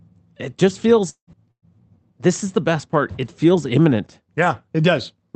it just feels this is the best part. It feels imminent. Yeah, it does.